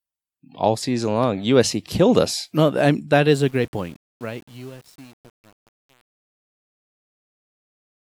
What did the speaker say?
all season long. USC killed us. No, that is a great point, right? USC, especially in that second half, killed us on third down as I said